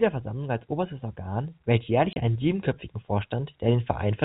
Mitgliederversammlung als oberstes Organ wählt jährlich einen siebenköpfigen Vorstand, der den Verein